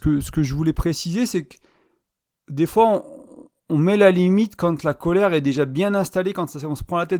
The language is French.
que, ce que je voulais préciser, c'est que des fois, on, met la limite quand la colère est déjà bien installée, quand ça, on se prend la tête